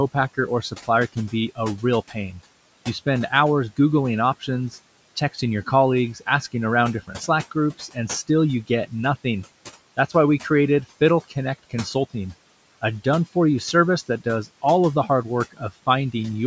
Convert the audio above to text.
copacker or supplier can be a real pain. You spend hours Googling options, texting your colleagues, asking around different Slack groups, and still you get nothing. That's why we created Fiddle Connect Consulting, a done for you service that does all of the hard work of finding